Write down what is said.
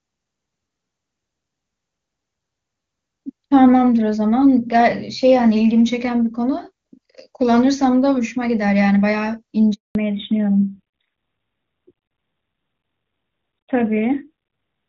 Tamamdır o zaman. Ger- Şey yani ilgimi çeken bir konu. Kullanırsam da hoşuma gider yani bayağı incelemeye düşünüyorum. Tabii.